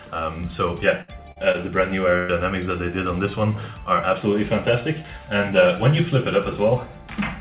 um, so yeah uh, the brand new aerodynamics that they did on this one are absolutely fantastic and uh, when you flip it up as well